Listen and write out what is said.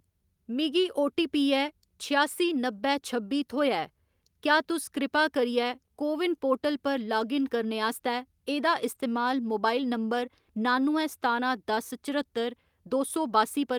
मिगी ओटीपी ऐ छिआसी नब्बै छब्बी थ्होएआ ऐ, क्या तुस कृपा करियै को विन पोर्टल पर लाग इन करने आस्तै एह्‌‌‌दा इस्तेमाल मोबाइल नंबर नुआनुएं सतारां दस चर्हत्तर दो सौ बास्सी